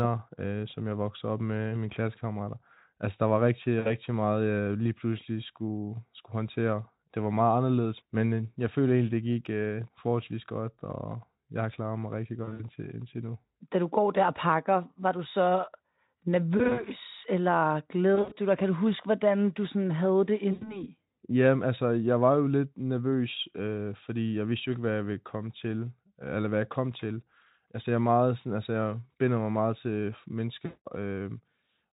øh, som jeg voksede op med, mine klassekammerater. Altså, der var rigtig, rigtig meget, jeg lige pludselig skulle, skulle håndtere det var meget anderledes, men øh, jeg føler egentlig, det gik øh, forholdsvis godt, og jeg har klaret mig rigtig godt indtil, indtil nu. Da du går der og pakker, var du så nervøs, eller glædede du dig? Kan du huske, hvordan du sådan havde det indeni? Jamen, altså, jeg var jo lidt nervøs, øh, fordi jeg vidste jo ikke, hvad jeg ville komme til, øh, eller hvad jeg kom til. Altså, jeg, er meget, sådan, altså, jeg binder mig meget til mennesker. Øh,